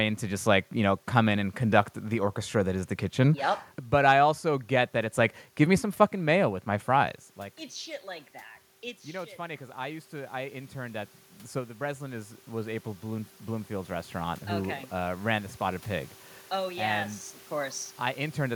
rein to just like you know come in and conduct the orchestra that is the kitchen. Yep. But I also get that it's like give me some fucking mayo with my fries. Like it's shit like that. It's you know shit. it's funny because I used to I interned at so the Breslin is was April Bloom, Bloomfield's restaurant who okay. uh, ran the Spotted Pig. Oh yes, and of course. I interned